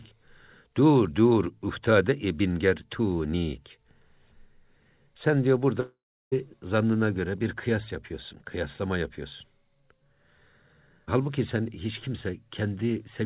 Dur dur üftade ibinger tu nik. Sen diyor burada zannına göre bir kıyas yapıyorsun, kıyaslama yapıyorsun. Halbuki sen hiç kimse kendi